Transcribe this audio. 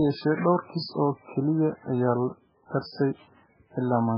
yeeshee, dhawr kiis oo keliya ayaa la darsay ilaa